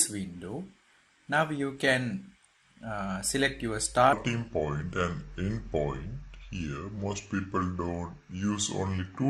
window. Now you can uh, select your starting point and end point here most people don't use only two